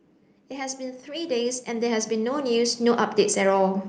it has been three days and there has been no news no updates at all